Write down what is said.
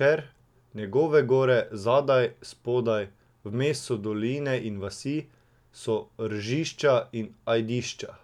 večer, njegove gore, zadaj, spodaj, vmes so doline in vasi, so ržišča in ajdišča.